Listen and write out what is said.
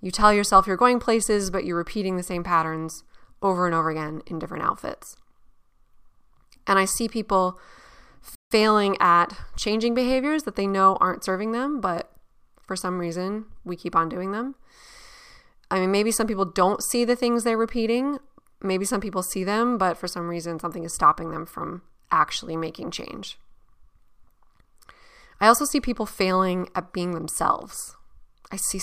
you tell yourself you're going places, but you're repeating the same patterns over and over again in different outfits. And I see people failing at changing behaviors that they know aren't serving them, but for some reason we keep on doing them. I mean, maybe some people don't see the things they're repeating. Maybe some people see them, but for some reason something is stopping them from actually making change. I also see people failing at being themselves. I see